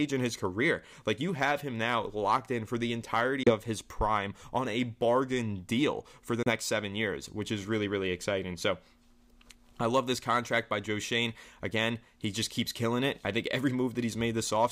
in his career. Like you have him now locked in for the entirety of his prime on a bargain deal for the next seven years, which is really, really exciting. So, I love this contract by Joe Schoen. Again, he just keeps killing it. I think every move that he's made this